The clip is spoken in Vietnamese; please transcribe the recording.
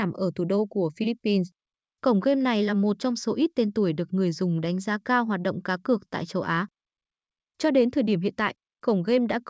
nằm ở thủ đô của Philippines. Cổng game này là một trong số ít tên tuổi được người dùng đánh giá cao hoạt động cá cược tại châu Á. Cho đến thời điểm hiện tại, cổng game đã